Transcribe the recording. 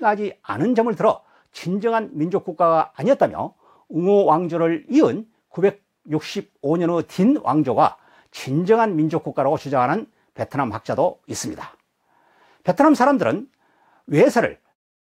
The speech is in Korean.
칭하지 않은 점을 들어 진정한 민족 국가가 아니었다며 응호 왕조를 이은 965년의 딘 왕조가 진정한 민족 국가라고 주장하는 베트남 학자도 있습니다. 베트남 사람들은 외세를 자신의